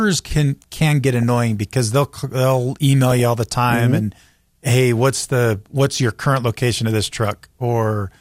can can get annoying because they'll they'll email you all the time mm-hmm. and hey, what's the what's your current location of this truck or